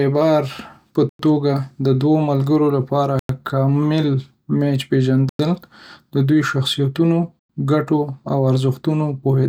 ریبار په توګه، د دوو ملګرو لپاره د "کامل" میچ پیژندل د دوی شخصیتونو، ګټو او ارزښتونو پوهیدل،